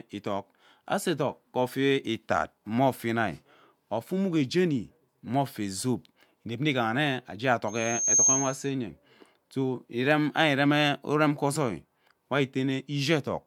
idok ase edok gee ofo itat me ofo iuim ofo umuki jeni me ofe zop inep nne age dok edok nwe aseye so irem ari irem urem gee ozoin we ari tene ishi edak